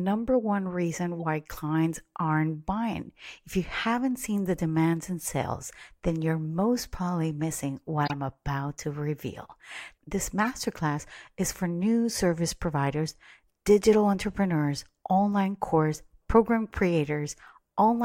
number one reason why clients aren't buying. If you haven't seen the demands and sales, then you're most probably missing what I'm about to reveal. This masterclass is for new service providers, digital entrepreneurs, online course, program creators, online